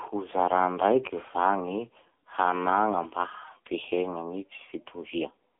ho zaràndraiky va gny hanagna mba hampihegna gny tsy fitovia?